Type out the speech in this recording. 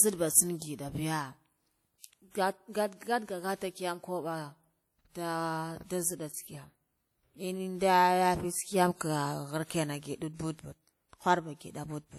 nzidda ba tsen ngida biya ngat ngat kiyan kubba nda da nzidda tsekiya inan da fi tskiyan ka kharkinan but khurba ngida budi.